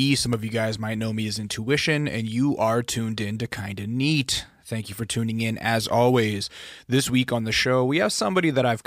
Some of you guys might know me as Intuition, and you are tuned in to Kinda Neat. Thank you for tuning in as always. This week on the show, we have somebody that I've